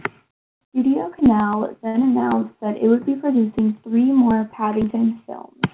StudioCanal then announced that it would be producing three more "Paddington" films.